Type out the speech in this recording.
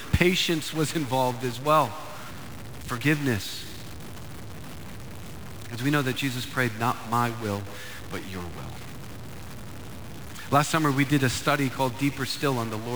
patience was involved as well. Forgiveness. Because we know that Jesus prayed, Not my will, but your will. Last summer, we did a study called Deeper Still on the Lord's